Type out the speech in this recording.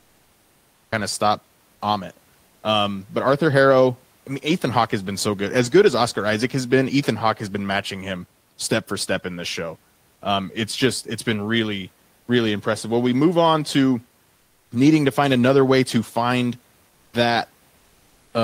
kind of stop Ammit. Um, but Arthur Harrow, I mean, Ethan Hawke has been so good. As good as Oscar Isaac has been, Ethan Hawke has been matching him step for step in this show. Um, it's just it's been really really impressive. Well, we move on to needing to find another way to find that